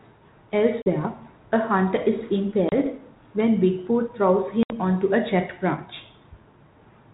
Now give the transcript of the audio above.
Elsewhere, a hunter is impaled when Bigfoot throws him onto a jagged branch.